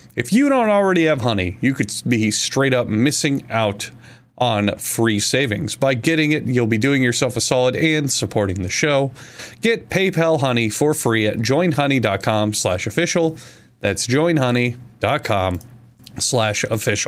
If you don't already have Honey, you could be straight up missing out on free savings. By getting it, you'll be doing yourself a solid and supporting the show. Get PayPal Honey for free at joinhoney.com slash official. That's joinhoney.com slash official.